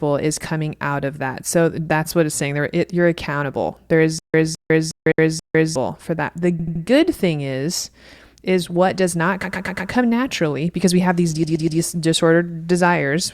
is coming out of that. So that's what it's saying. There, it, you're accountable. There is, responsible for that. The good thing is, is what does not come naturally because we have these dis- disordered desires.